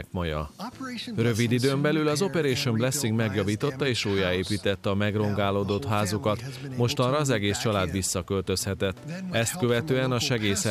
Maja. Rövid időn belül az Operation Blessing megjavította és újjáépítette a megrongálódott házukat. Mostanra az egész család visszaköltözhetett. Ezt követően a